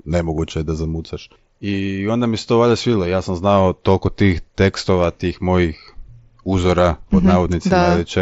nemoguće je da zamucaš. I onda mi se to valjda svilo, ja sam znao toliko tih tekstova, tih mojih uzora, pod mhm. ili